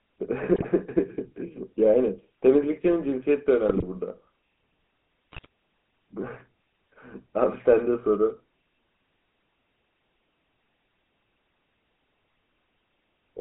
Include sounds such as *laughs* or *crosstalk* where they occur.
*laughs* Yani temizlikçinin cinsiyeti de önemli burada. Abi sende soru.